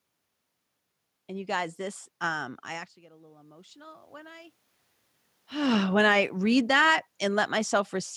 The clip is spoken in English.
and you guys this um i actually get a little emotional when i when i read that and let myself receive